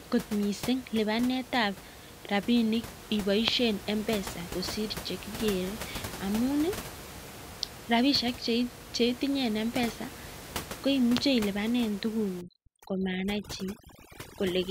kot missing libanetab rabinik ibaishen mpesa kosir chekikere amuun ih rabinik cheitinye en mpesa koimuche iluban tuguk kuk komanai chi kole